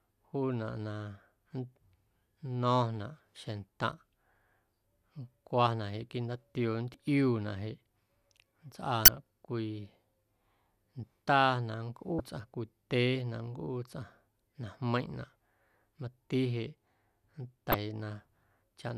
juunaꞌ na nno̱ⁿnaꞌ xjeⁿntaⁿꞌ nncwanaꞌ jeꞌ quiiꞌ ndaatioo nntꞌiuunaꞌ jeꞌ nntsꞌaanaꞌ cwii ndaa na nncꞌuu tsꞌaⁿ cwii te na nncꞌuu tsꞌaⁿ na jmeiⁿꞌnaꞌ, mati jeꞌ nnda̱a̱ jeꞌ na chaꞌ